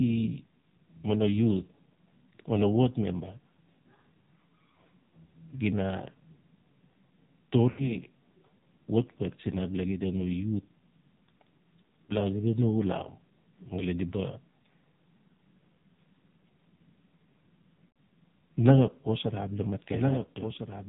ma no youth o no ward member di na tore watwat is abala xida no youth bala xida no xulau diba naxap xosara abala matkain adodo.